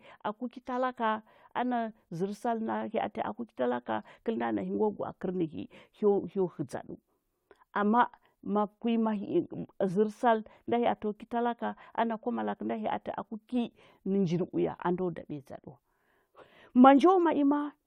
aku ki talaka ana zərsal na hya atə aku ki talaka kəlnda nahi ngo gwa a kərnəhi hyo hyo hədzaɗəu. Amma ma ku imahi i zərsal nda hya atə o ki talaka ana kwamalaklə nda hya atə aku ki nə njir uya a njo daɓiyadzə wa. Ma njo ma i ma,